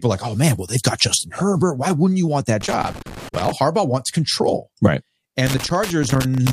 are like, oh man, well, they've got Justin Herbert. Why wouldn't you want that job? Well, Harbaugh wants control. Right. And the Chargers are